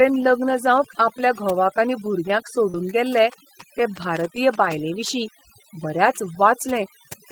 लग्न जावंक आपल्या घोवाक आनी भुरग्यांक सोडून गेल्ले ते भारतीय बायलेविशीं बऱ्याच वाचलें